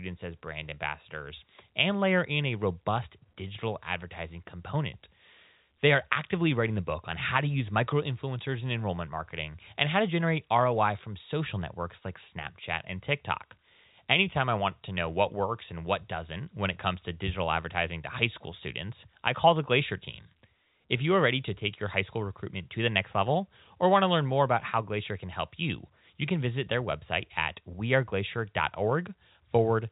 students as brand ambassadors, and layer in a robust digital advertising component. They are actively writing the book on how to use micro influencers in enrollment marketing and how to generate ROI from social networks like Snapchat and TikTok. Anytime I want to know what works and what doesn't when it comes to digital advertising to high school students, I call the Glacier team. If you are ready to take your high school recruitment to the next level or want to learn more about how Glacier can help you, you can visit their website at weareglacier.org forward